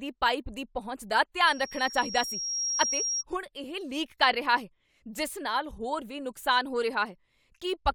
ਦੀ pipe ਦੀ ਪਹੁੰਚ ਦਾ ਧਿਆਨ ਰੱਖਣਾ ਚਾਹੀਦਾ ਸੀ, ਅਤੇ ਹੁਣ ਇਹ ਲੀਕ ਕਰ ਰਿਹਾ ਹੈ ਜਿਸ ਨਾਲ ਹੋਰ ਵੀ ਨੁਕਸਾਨ ਹੋ ਰਿਹਾ ਹੈ! ਕੀ